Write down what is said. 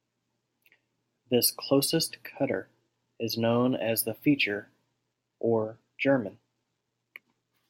This closest cutter is known as the "feature," or "German.